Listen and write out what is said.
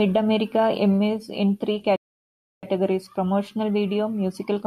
Mid-America Emmys in three categories: Promotional Video, Musical